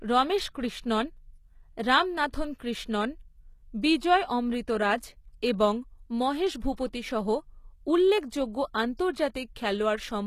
রমেশ কৃষ্ণণ, রামনাথন কৃষ্ণণ, বিজয় অমৃতরাজ এবং মহেশ ভূপতি সহ উল্লেখযোগ্য আন্তর্জাতিক খেলোয়াড়